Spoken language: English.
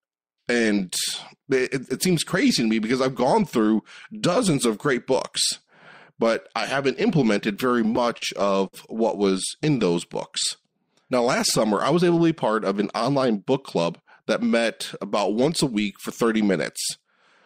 and it, it, seems crazy to me because I've gone through dozens of great books, but I haven't implemented very much of what was in those books. Now, last summer, I was able to be part of an online book club that met about once a week for 30 minutes.